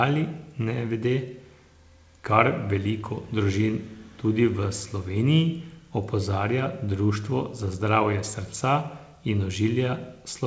ali nevede, kar veliko družin tudi v Sloveniji, opozarja Društvo za zdravje srca in ožilja